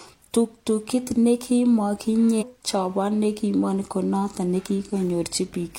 ptuktukit nekimokyike chobon nikibokeny ko noton nekikochin biik